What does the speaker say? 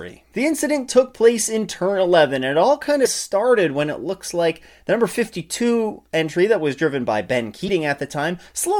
The incident took place in turn 11 and it all kind started when it looks like the number 52 entry that was driven by Ben Keating at the time slowed